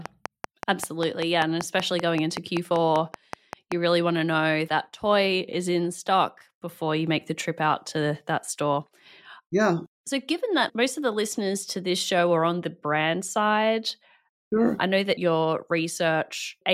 absolutely. Yeah. And especially going into Q4, you really want to know that toy is in stock before you make the trip out to that store. Yeah. So, given that most of the listeners to this show are on the brand side, sure. I know that your research,